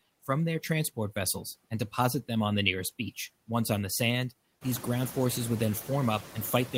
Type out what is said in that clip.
from their transport vessels and deposit them on the nearest beach. Once on the sand, these ground forces would then form up and fight their